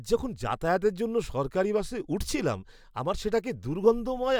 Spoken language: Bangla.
যখন যাতায়াতের জন্য সরকারী বাসে উঠছিলাম, আমার সেটাকে দুর্গন্ধময়